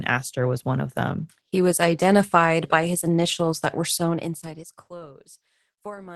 Astor was one of them. He was identified by his initials that were sewn inside his clothes. Four months